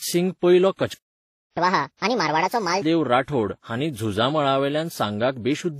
पयलो कचवाहा आनी मारवाडाचो मालदेव राठोड हांणी झुजा मळावेल्यान सांगाक बेशुध्द